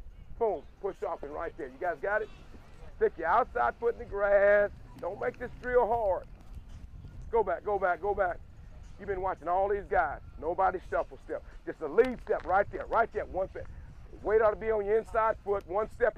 boom, push off and right there. You guys got it? Stick your outside foot in the grass. Don't make this drill hard. Go back, go back, go back. You've been watching all these guys. Nobody shuffle step. Just a lead step right there, right there, one step. Weight ought to be on your inside foot, one step